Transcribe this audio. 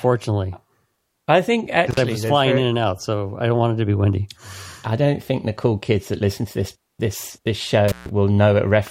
fortunately. I think Because I was flying very... in and out, so I don't want it to be windy. I don't think the cool kids that listen to this this this show will know a